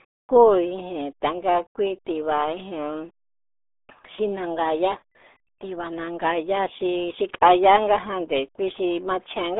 kú ijin tanga mkui tiba ijin xi nangaya- tiba nangaya xi- xi k'aya ngajande kui xi machjenga